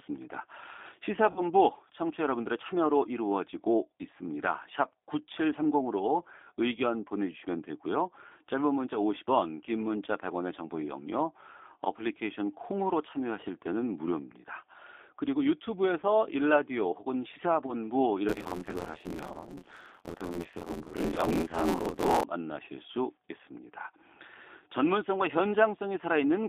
시사본부 청취자 여러분들의 참여로 이루어지고 있습니다. 샵 9730으로 의견 보내주시면 되고요. 짧은 문자 50원, 긴 문자 100원의 정보 이용료, 어플리케이션 콩으로 참여하실 때는 무료입니다. 그리고 유튜브에서 일라디오 혹은 시사본부 이렇게 검색을 하시면 오태훈의 시사본부를 영상으로도 만나실 수 있습니다. 전문성과 현장성이 살아있는